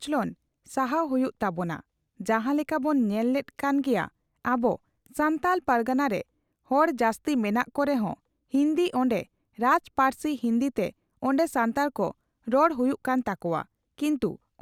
ᱠᱚᱪᱞᱚᱱ ᱥᱟᱦᱟᱣ ᱦᱩᱭᱩᱜ ᱛᱟᱵᱳᱱᱟ ᱡᱟᱸᱦᱟ ᱞᱮᱠᱟᱵᱵᱚᱱ ᱧᱮᱞ ᱞᱮᱫ ᱠᱟᱱ ᱜᱮᱭᱟ ᱟᱵᱚ ᱥᱟᱱᱛᱟᱞ ᱯᱟᱨᱜᱟᱱᱟᱨᱮ ᱦᱚᱲ ᱡᱟᱹᱥᱛᱤ ᱢᱮᱱᱟᱜ ᱠᱚ ᱨᱮᱦᱚᱸ ᱦᱤᱱᱫᱤ ᱚᱱᱰᱮ ᱨᱟᱡᱽ ᱯᱟᱹᱨᱥᱤ ᱦᱤᱱᱫᱤᱛᱮ ᱚᱱᱰᱮ ᱥᱟᱱᱛᱟᱲᱠᱚ ᱨᱚᱲ ᱦᱩᱭᱩᱜ ᱠᱟᱱ ᱛᱟᱠᱚᱣᱟ ᱠᱤᱱᱛᱩ